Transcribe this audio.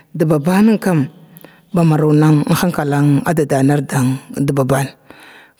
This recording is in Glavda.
ardi babana